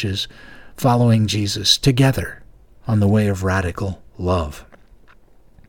is following Jesus together on the way of radical love.